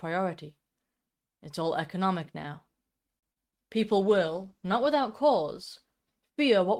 priority. It's all economic now. People will, not without cause, fear what